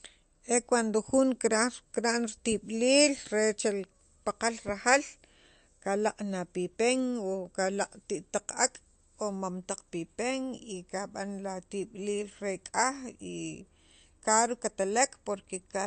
e cuando jun kiraj kira'n ritib'iliil re chel paqal rajaal kalaq' jun apipen o kalaq' te't taq ak', o mam taq pipen y kab'an la tib'iliil re k'aj y car katalek porque kar